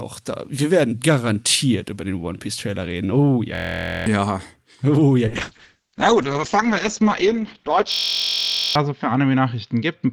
noch. Da. Wir werden garantiert über den One Piece Trailer reden. Oh ja, ja. Oh ja, ja. Na gut, aber fangen wir erstmal in Deutschland da so für Anime-Nachrichten gibt. Ein